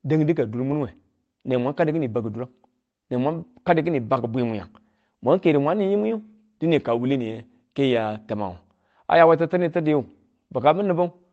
dandu ka durminu, we dine mwan kadi kini bakki durang nwe mwan kadi kini bakki bwiyang mwan ke du mwan ni yimwing dine ka wule niye ke ya tamang aya we ti̱tttinitu diyu, bikang nibu